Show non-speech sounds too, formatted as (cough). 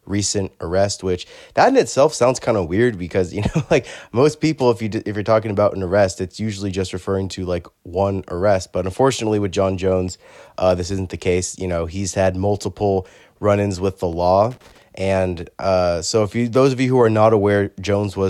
recent arrest which that in itself sounds kind of weird because (laughs) you know like most people if you if you're talking about an arrest it's usually just referring to like one arrest but unfortunately with Jon Jones uh, this isn't the case you know he's had multiple run-ins with the law and uh, so if you those of you who are not aware Jones was